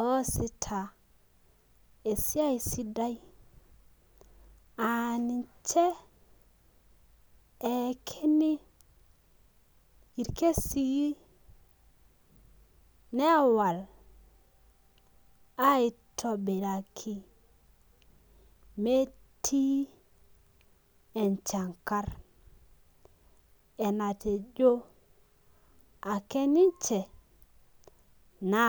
oosita esiai sidai aa ninche eekini illesii. newal, aitobiraki, metii enchankar enatejo ake ninche